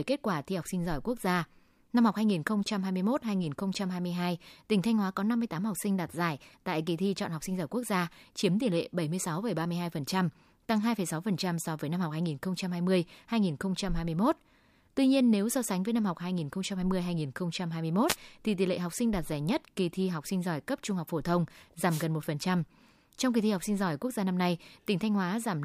kết quả thi học sinh giỏi quốc gia. Năm học 2021-2022, tỉnh Thanh Hóa có 58 học sinh đạt giải tại kỳ thi chọn học sinh giỏi quốc gia, chiếm tỷ lệ 76,32%, tăng 2,6% so với năm học 2020-2021. Tuy nhiên, nếu so sánh với năm học 2020-2021 thì tỷ lệ học sinh đạt giải nhất kỳ thi học sinh giỏi cấp trung học phổ thông giảm gần 1%. Trong kỳ thi học sinh giỏi quốc gia năm nay, tỉnh Thanh Hóa giảm